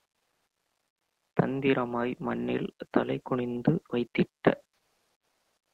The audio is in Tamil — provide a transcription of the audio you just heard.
தந்திரமாய் மண்ணில் தலைகுனிந்து வைத்திட்ட